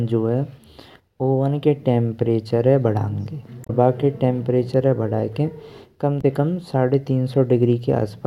जो है ओवन के टेम्परेचराए बढ़ंगे। बके टेम्परेचर बढ़ाए कि कम ते कम साढ़े तीन सौ डिग्री के आस